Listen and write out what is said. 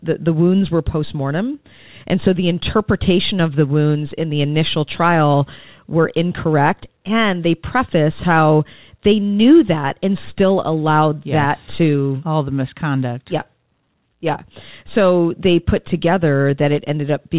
the, the wounds were post-mortem. And so the interpretation of the wounds in the initial trial were incorrect. And they preface how they knew that and still allowed yes. that to... All the misconduct. Yeah. Yeah. So they put together that it ended up